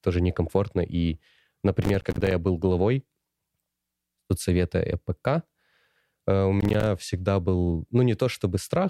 тоже некомфортно. И, например, когда я был главой совета ЭПК, э, у меня всегда был, ну не то чтобы страх,